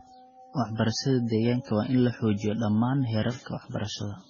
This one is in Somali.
Waxbarashada deegaanka waa in la xoojiyo dhammaan heerarka waxbarashada.